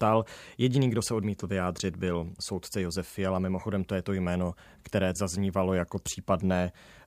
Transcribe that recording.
ptal. Jediný, kdo se odmítl vyjádřit, byl soudce Josef Fiala. Mimochodem, to je to jméno, které zaznívalo jako případné,